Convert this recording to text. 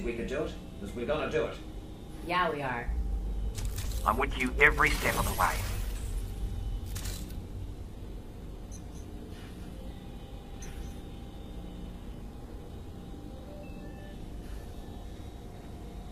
we could do it? Because we're gonna do it. Yeah, we are. I'm with you every step of the way.